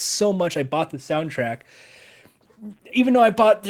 so much. I bought the soundtrack. Even though I bought